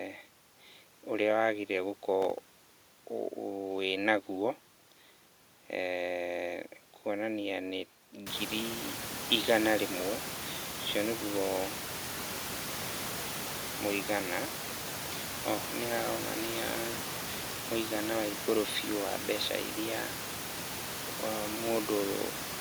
ũrĩa wagĩrĩire gũkorwo wĩnaguo, eeh kuonania nĩ ngirĩ igana rĩmwe, ũcio nĩguo mũigana. O ho nĩ haronania mũigana wa igũrũ biu wa mbeca iria mũndũ ũyũ